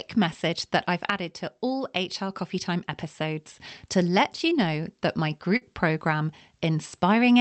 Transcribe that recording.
message that I've added to all HR Coffee Time episodes to let you know that my group program, Inspiring